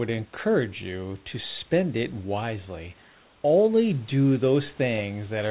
would encourage you to spend it wisely. Only do those things that are